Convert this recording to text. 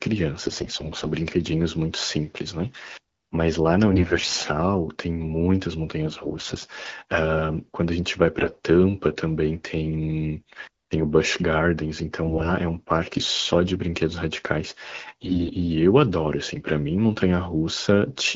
criança, assim. São, são brinquedinhos muito simples, né? Mas lá na Universal tem muitas montanhas russas. Ah, quando a gente vai para Tampa também tem, tem o Busch Gardens. Então lá é um parque só de brinquedos radicais. E, e eu adoro, assim. Para mim, montanha russa tira